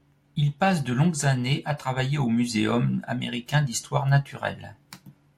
Il passe de longues années à travailler au Muséum américain d'histoire naturelle.